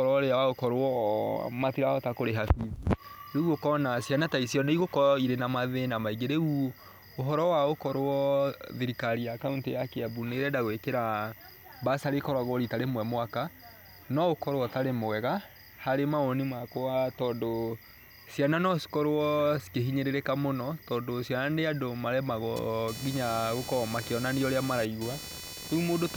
ũhoro ũrĩa wa gũkorwo o matirahota kũrĩha bithi. Rĩu ũkona ciana ta icio, nĩ igũkorwo irĩ na mathĩna maingĩ. Rĩu, ũhoro wa gũkorwo thirikari ya kauntĩ ya Kiambu nĩ ĩrenda gwĩkĩra mbacarĩ ĩkoragwo riita rĩmwe mwaka, no ũkorwo ũtarĩ mwega, harĩ mawoni makwa tondũ ciano no cikorwo cikĩhinyĩrĩrĩka mũno, tondũ ciana nĩ andũ maremagwo nginya gũkorwo makĩonania ũrĩa maraigua. Rĩu mũndũ ta